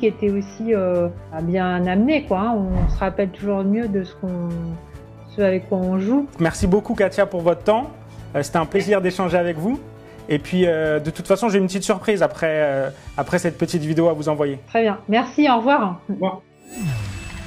était aussi euh, bien amené, quoi. Hein. On se rappelle toujours mieux de ce, avec quoi on joue. Merci beaucoup, Katia, pour votre temps. Euh, c'était un plaisir d'échanger avec vous. Et puis, de toute façon, j'ai une petite surprise après, après cette petite vidéo à vous envoyer. Très bien. Merci, Au revoir.